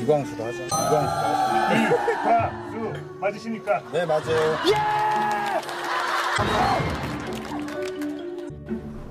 이광수로 하자. 이광수로 하자. 이광수 맞으십니까? 네 맞아요. 예!